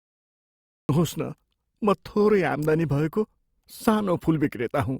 नगरिदिनुहोस् न। म थोरै आम्दानी भएको सानो फुल विक्रेता हुँ।